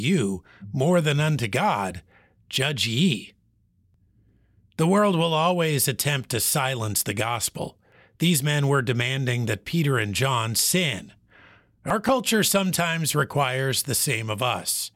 you more than unto God, judge ye. The world will always attempt to silence the gospel. These men were demanding that Peter and John sin. Our culture sometimes requires the same of us.